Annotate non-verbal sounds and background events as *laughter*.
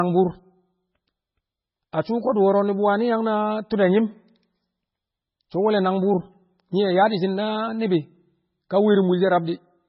nangbur *unintelligible* kodu nibi wani yang na tudel nyim so nwol le nangbur nyiye ya di shin na nibi ka werinbul she rab di